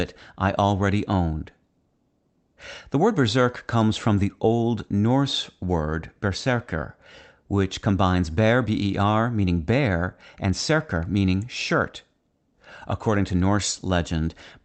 I already owned. The word berserk comes from the Old Norse word berserker, which combines ber, B E R, meaning bear, and serker, meaning shirt. According to Norse legend,